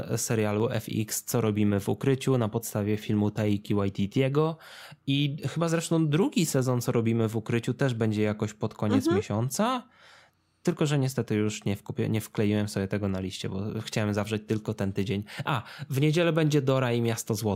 serialu FX Co robimy w ukryciu na podstawie filmu Taiki Waititiego i chyba zresztą drugi sezon Co robimy w ukryciu też będzie jakoś pod koniec mhm. miesiąca. Tylko, że niestety już nie, wkupię, nie, wkleiłem sobie tego na liście, bo chciałem zawrzeć tylko ten tydzień. A, w niedzielę będzie Dora i Miasto Złota.